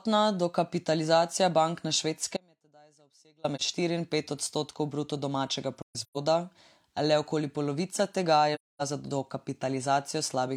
dokapitalizacija bank na Švedskem med štiri in pet odstotkov bruto domačega proizvoda, a le okoli polovica tega za dokapitalizacijo slabih